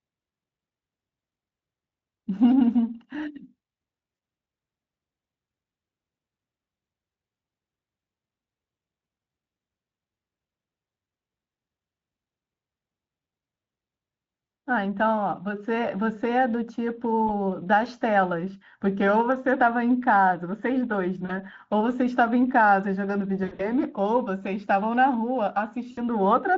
Ah, então, ó, você, você é do tipo das telas, porque ou você estava em casa, vocês dois, né? Ou você estava em casa jogando videogame, ou vocês estavam na rua assistindo outra